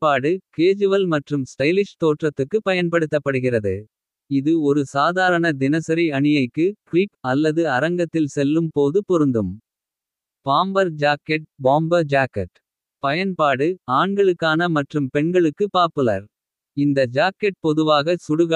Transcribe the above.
கேஜுவல் மற்றும். ஸ்டைலிஷ் தோற்றத்துக்கு பயன்படுத்தப்படுகிறது. இது ஒரு சாதாரண தினசரி அணியைக்கு கிளிப் அல்லது. அரங்கத்தில் செல்லும் போது பொருந்தும். பாம்பர் ஜாக்கெட் பயன்பாடு ஆண்களுக்கான மற்றும். பெண்களுக்கு பாப்புலர் இந்த ஜாக்கெட் பொதுவாக சுடுகாடு.